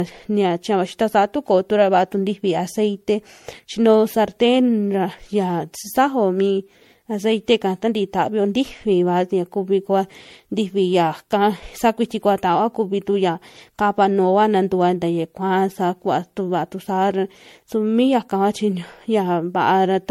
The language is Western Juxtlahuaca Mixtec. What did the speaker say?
xia chiña vaa xixitua saa, tukotu ra vaa tu ntifi aceite chinuo sarten ra, xia sisajao mi aceite'ka tantii tavi ntifi'va ya kuvi kua, tifi yaka saa kuiti kua tao a kuvitu kava nuoa na ntua taya kua'a sakua tu vaa tusa, su mi yaka chiñu ya vaa ra